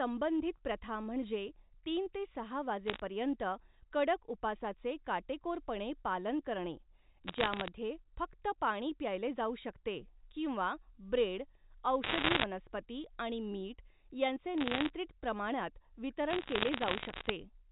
संबंधित प्रथा म्हणजे तीन ते सहा वाजेपर्यंत कडक उपासाचे काटेकोरपणे पालन करणे, ज्यामध्ये फक्त पाणी प्यायले जाऊ शकते किंवा ब्रेड, औषधी वनस्पती आणि मीठ यांचे नियंत्रित प्रमाणात वितरण केले जाऊ शकते.